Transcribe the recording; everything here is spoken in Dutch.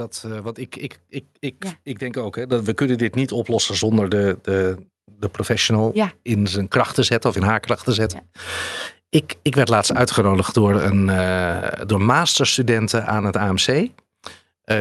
Dat, uh, want ik, ik, ik, ik, ik denk ook hè, dat we kunnen dit niet oplossen zonder de, de, de professional in zijn kracht te zetten of in haar kracht te zetten. Ja. Ik, ik werd laatst uitgenodigd door, een, eh, door masterstudenten aan het AMC. Eh,